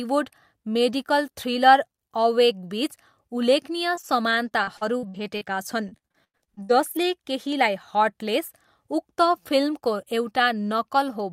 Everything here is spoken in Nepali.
हलिउड मेडिकल थ्रिलर अवेकबिच उल्लेखनीय समानताहरू भेटेका छन्, जसले केहीलाई हर्टलेस उक्त फिल्मको एउटा नक्कल हो